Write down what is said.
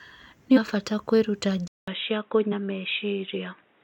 nĩ bata kwĩruta njĩra cia kũnyihia meciria